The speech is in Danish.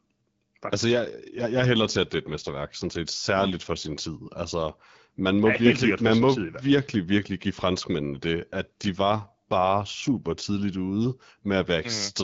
Faktisk. Altså, jeg, jeg, jeg hælder til, at det er et mesterværk, sådan set, særligt for sin tid. Altså, man må, ja, virkelig, man må tid, virkelig, virkelig give franskmændene det, at de var bare super tidligt ude med at være mm.